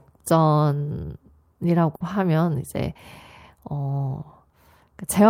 역전이라고 하면 이제, 어, 그러니까